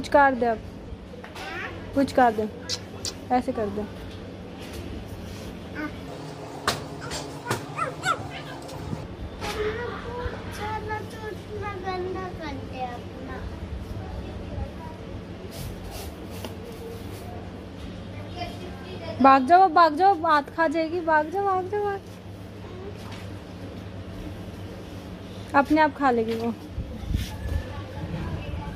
पुचकार दे अब कुछ पुचकार दे ऐसे कर दो भाग जाओ भाग जाओ बात खा जाएगी भाग जाओ भाग जाओ भाग अपने आप खा लेगी वो